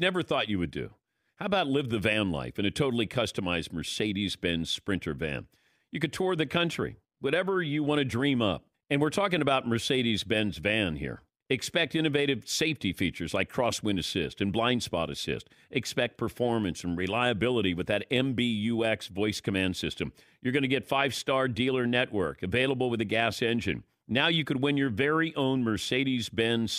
never thought you would do? How about live the van life in a totally customized Mercedes Benz Sprinter van? You could tour the country, whatever you want to dream up. And we're talking about Mercedes Benz van here. Expect innovative safety features like crosswind assist and blind spot assist. Expect performance and reliability with that MBUX voice command system. You're going to get five star dealer network available with a gas engine. Now you could win your very own Mercedes Benz